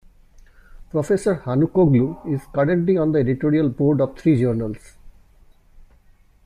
Professor Hanukoglu is currently on the editorial board of three journals.